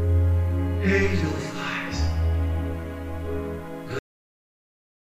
angels lies.